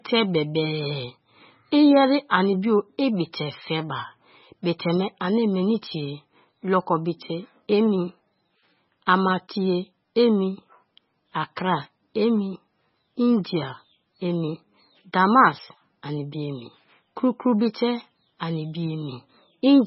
te bebe-e; iyeri ani bio i bite fe ba, bite me ani meni tie, loko bite emi, amatiye emi, accra emi, india emi, damas ani bio emi,